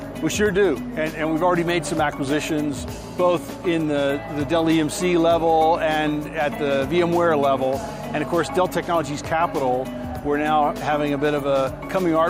We sure do. And, and we've already made some acquisitions, both in the, the Dell EMC level and at the VMware level. And of course, Dell Technologies Capital, we're now having a bit of a coming, art,